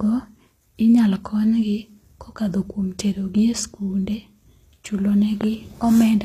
inyalo konygi kokadho kuom terogi e skunde, chulonegi omenda